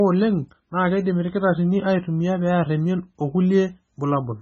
oleng, naa keidim olkitarri aitumia pee eer emion okulie bulabul.